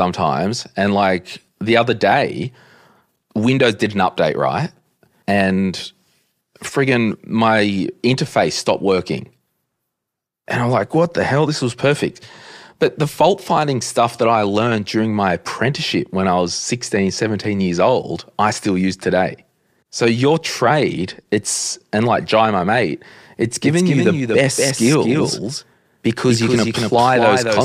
sometimes. And like the other day, Windows did an update, right? And friggin' my interface stopped working. And I'm like, what the hell? This was perfect. But the fault finding stuff that I learned during my apprenticeship when I was 16, 17 years old, I still use today. So your trade, it's, and like Jai, my mate, it's giving you the best skills because you can apply those